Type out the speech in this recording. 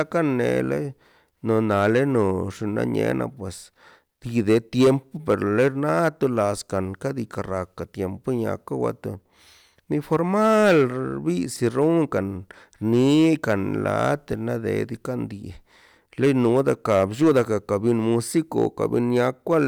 kan nele no nale no xñanana pues bide tiemp per ḻe naꞌ ti laskan ka diikan rakan tiempo niako wakə di informal zbizi ronkan nikan ḻate na de diikaꞌ di leno dakaꞌ blluda gagadaka bin musico kaben nia kwale